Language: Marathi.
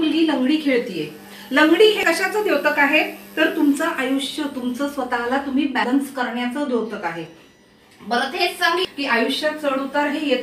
मुलगी लंगडी खेळतीये लंगडी हे कशाचं द्योतक आहे तर तुमचं आयुष्य तुमचं स्वतःला तुम्ही बॅलन्स करण्याचं द्योतक आहे परत हेच सांगेल की आयुष्यात चढ उतार हे